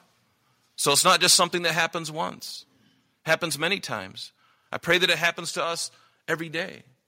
So it's not just something that happens once, it happens many times. I pray that it happens to us every day.